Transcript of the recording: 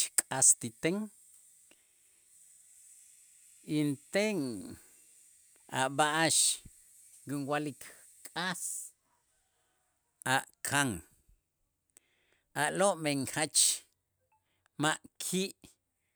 k'as ti ten, inten a' b'a'ax kinwa'lik k'as a' kan, a'lo' men jach ma' ki'